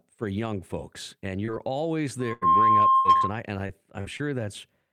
for young folks, and you're always there to bring up folks, and I and I I'm sure that's